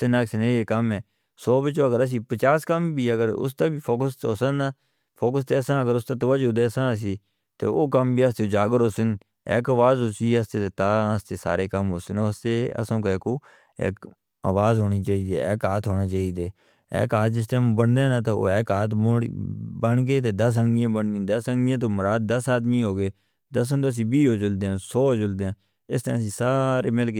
سن نا سنئے کام ہے سو بچہ اگر اسی پچاس کام بھی اگر اس تاں بھی فوکس تو سننا فوکس دے سن اگر اس تاں توجہ دے سننا سی تو وہ کام بھی ہیں جاغر سن۔ ایک آواز ہونی جائے ایک ہاتھ ہونی جائے دے ایک ہاتھ جس ٹیم بندے ہیں تو وہ ایک ہاتھ بن گئے دے دس ہنگیں بن گئے دس ہنگیں تو مراد دس آدمی ہو گئے دس ہنگیں تو اسی بیج اڑلتے ہیں سو اڑلتے ہیں اس طرح سے سارے مل کے